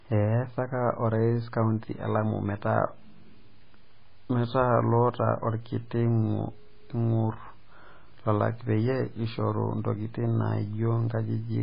E eseka Orais kaunti e Lamu metaa loota olkiti ingoru lalaak peyie ishoru ntokitin naajio ng'ajijik